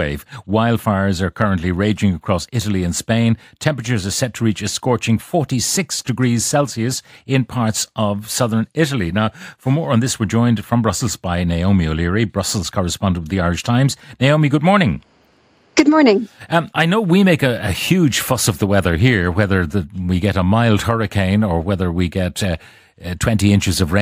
heatwave. Wildfires are currently raging across Italy and Spain. Temperatures are set to reach a scorching 46 degrees Celsius in parts of southern Italy. Now, for more on this, we're joined from Brussels by Naomi O'Leary, Brussels correspondent of the Irish Times. Naomi, good morning. Good morning. Um, I know we make a, a, huge fuss of the weather here, whether the, we get a mild hurricane or whether we get uh, uh, 20 inches of